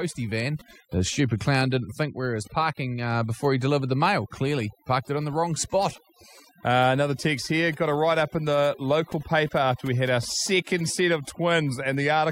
postie van. The stupid clown didn't think where he was parking uh, before he delivered the mail. Clearly, parked it on the wrong spot. Uh, another text here got a write up in the local paper after we had our second set of twins, and the article